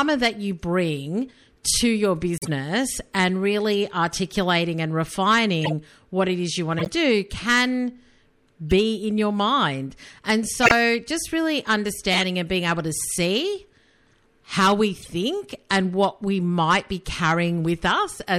that you bring to your business and really articulating and refining what it is you want to do can be in your mind. And so just really understanding and being able to see how we think and what we might be carrying with us as